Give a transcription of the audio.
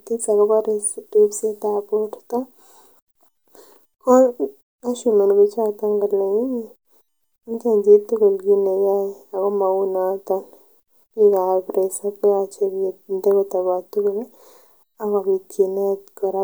akobo ripset ab borto ko ashumeni biik choton kole ih ngen chitugul kit neyoe ako mou noton biik ab resop koyoche kinde kotobot tugul ih ako yoche kinet chito